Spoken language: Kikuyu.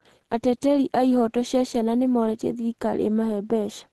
Ateteri a ihoto cia ciana nĩmoorĩtie thirikari ĩmahe mbeca.